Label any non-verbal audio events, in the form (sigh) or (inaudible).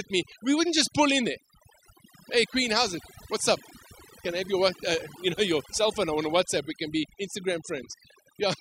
me, we wouldn't just pull in there. Hey, Queen, how's it? What's up? Can I have your, uh, you know, your cell phone? I want to WhatsApp. We can be Instagram friends. (laughs) Yeah,